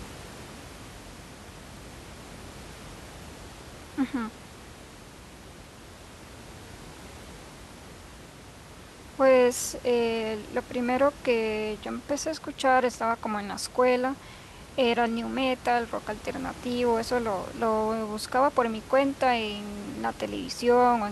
Pues eh, lo primero que yo empecé a escuchar estaba como en la escuela, era el new metal, rock alternativo, eso lo, lo buscaba por mi cuenta en la televisión o en